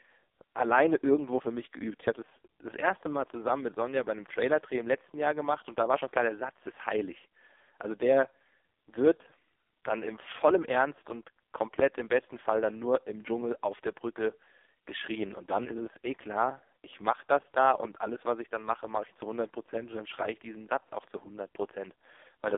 alleine irgendwo für mich geübt. Ich habe das das erste Mal zusammen mit Sonja bei einem Trailer-Dreh im letzten Jahr gemacht und da war schon klar, der Satz ist heilig. Also der wird dann im vollem Ernst und komplett im besten Fall dann nur im Dschungel auf der Brücke geschrien. Und dann ist es eh klar, ich mache das da und alles, was ich dann mache, mache ich zu 100 Prozent und dann schreie ich diesen Satz auch zu 100 Prozent. Weil das